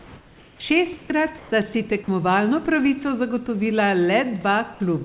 Šestkrat sta si tekmovalno pravico zagotovila le dva kluba.